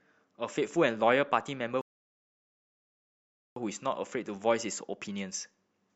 a faithful and loyal party member who is not afraid to voice his opinions